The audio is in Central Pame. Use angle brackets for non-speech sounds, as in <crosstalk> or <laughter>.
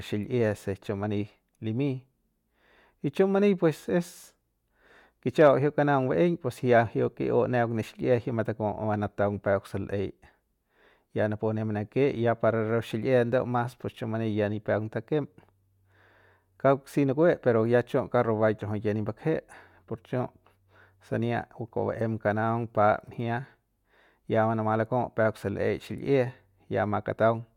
xil'ie se chiu mani limy chiu mani pues es kichi'au jik kanaung ba'eiñ pues ya jiuk ki'iu neuk ne xil'ie jiuk mataku manaba nataung peuk se l'ey ya napu ne manake ya par re xil'ie ndeu mas pues chi'u mani ya nipeuk takem <noise> kauk si nukue pero ya chu kauk rubaik rajuik ya nip mbakje <noise> pu chu sania ukua baem kanaung pa'at njia ya manama laku peuk se l'ey xil'ie <noise> ya makataung.